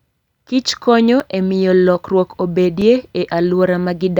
Kich konyo e miyo lokruok obedie e alwora ma